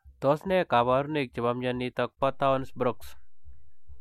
Tos ne kabarunoik chepoo mionitok poo Taons Broks?